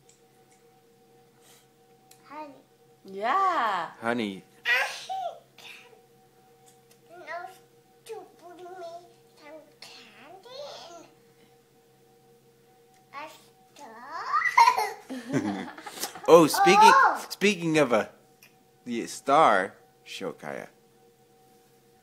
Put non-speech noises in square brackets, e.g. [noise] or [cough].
honey. Yeah. Honey. [laughs] [laughs] oh, speaking oh. speaking of a the star, Shokaya.